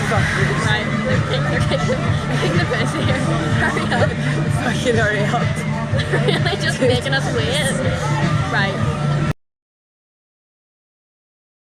Right, the here. Hurry up fucking hurry up. really? Just making us wait? Right.